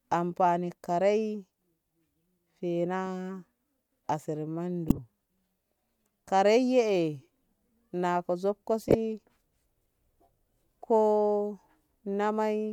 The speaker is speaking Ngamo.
amfani karai kenan asar nondu kara ye na ko zofko so ko na mai